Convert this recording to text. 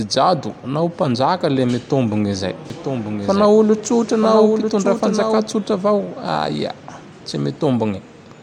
jado, naho mpanjaka le mitombigny zay. Fa nao olo-tsotra na olo mpitondra fanjakà tsotra avao! Aia, tsy mitombogne!